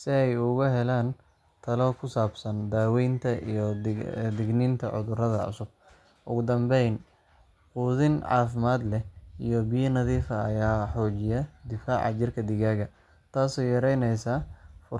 si ay uga helaan talo ku saabsan daaweynta iyo digniinaha cudurrada cusub. Ugu dambeyn, quudin caafimaad leh iyo biyo nadiif ah ayaa xoojiya difaaca jirka digaagga, taasoo yareyneysa